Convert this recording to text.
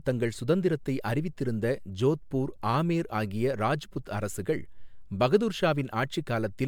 தங்கள் சுதந்திரத்தை அறிவித்திருந்த ஜோத்பூர், ஆமேர் ஆகிய ராஜ்புத் அரசுகள், பகதூர் ஷாவின் ஆட்சி காலத்தில்